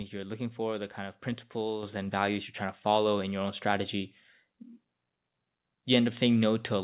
you're looking for, the kind of principles and values you're trying to follow in your own strategy, you end up saying no to a